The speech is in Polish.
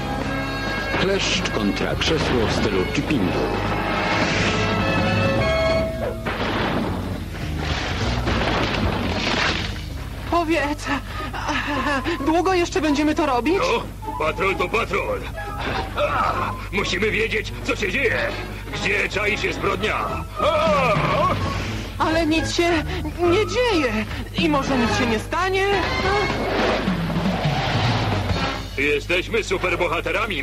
Kasia, krzesło w stylu chipindu. Powiedz, długo jeszcze będziemy to robić? No, patrol to patrol. musimy wiedzieć, co się dzieje. Gdzie czai się zbrodnia. Ale nic się nie dzieje. I może nic się nie stanie. A? Jesteśmy superbohaterami,